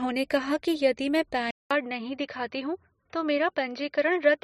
उन्होंने कहा कि यदि मैं पैन कार्ड नहीं दिखाती हूँ तो मेरा पंजीकरण रद्द